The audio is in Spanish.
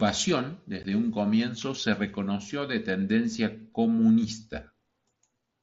agrupación desde un comienzo se reconoció de tendencia comunista.